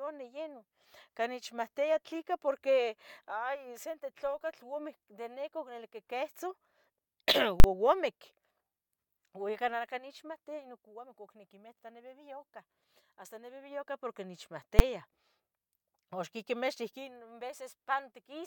noyi ino, ca nechmohtia tleca, porque hay sente tlucatl imic de necah ocnelquequehtzuh ua omic, ua ica neh ca nechmohtiah ino couameh cuc niquimita nibibiyoca, hasta nibibiyoca porque nechmohtia, uxa quemeh uxa ihquin en veces pantiquisah,